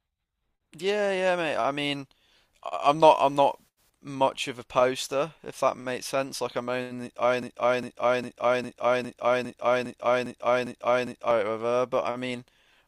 Yeah, yeah, mate. I mean, I- I'm not I'm not much of a poster, if that makes sense. Like I'm only I only photo of her. But I mean,